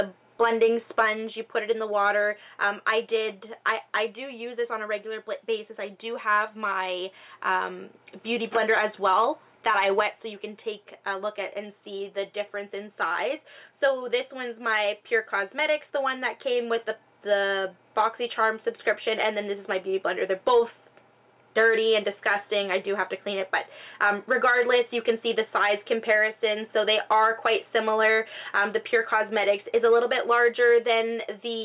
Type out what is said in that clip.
a blending sponge. You put it in the water. Um, I did, I, I do use this on a regular basis. I do have my um, Beauty Blender as well that I wet so you can take a look at and see the difference in size. So this one's my PUR Cosmetics, the one that came with the the BoxyCharm subscription, and then this is my Beauty Blender. They're both dirty and disgusting. I do have to clean it, but um, regardless, you can see the size comparison. So they are quite similar. Um, the PUR Cosmetics is a little bit larger than